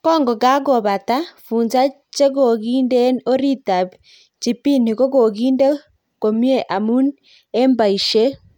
Kokokakopata, funza chekokiden orit ap jibini kokokinde komiet amun en paishet